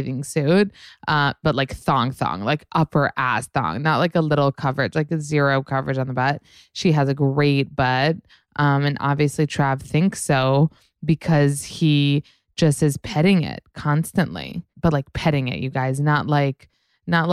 bathing suit, uh, but like thong thong, like upper ass thong, not like a little coverage, like a zero coverage on the butt. She has a great butt. Um, and obviously Trav thinks so because he just is petting it constantly but like petting it, you guys, not like not